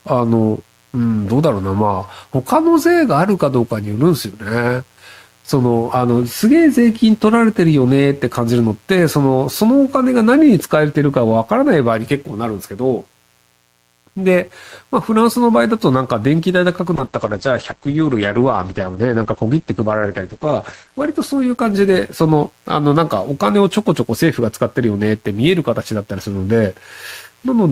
あの、うん、どうだろうな、まあ、他の税があるかどうかによるんですよね。その、あの、すげえ税金取られてるよねって感じるのって、その、そのお金が何に使われてるかわからない場合に結構なるんですけど、で、まあ、フランスの場合だとなんか電気代高くなったからじゃあ100ユーロやるわみたいなのでなんか小切って配られたりとか割とそういう感じでそのあのなんかお金をちょこちょこ政府が使ってるよねって見える形だったりするのでなの